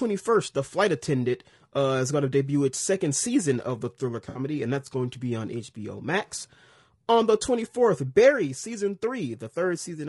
21st, The Flight Attendant uh, is going to debut its second season of the thriller comedy, and that's going to be on HBO Max. On the 24th, Barry season three, the third season